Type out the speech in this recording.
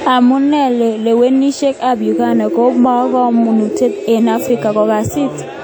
Amune lewenisiet ab Uganda kopokamanutiet eng Afrika Kongasis?